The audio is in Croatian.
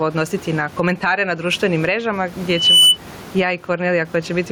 odnositi na komentare na društvenim mrežama gdje ćemo ja i Kornelija koja će biti